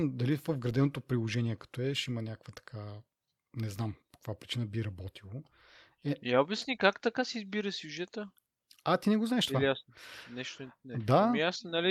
дали в вграденото приложение като е, ще има някаква така, не знам по каква причина би работило. Е... Я обясни как така се избира сюжета? А, ти не го знаеш това? аз нещо не. Да. Ами аз, нали,